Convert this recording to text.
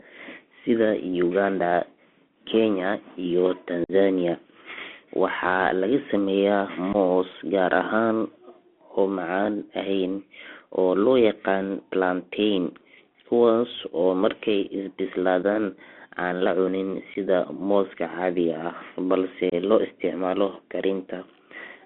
sida Uganda, Kenya iyo Tanzania. Waxaa laga sameeyaa moos gaar ah oo aan macaan ahayn oo loo yaqaan plantain, kuwaas oo markay bislaadaan aan la cunin sida mooska caadiga ah balse loo isticmaalo karinta.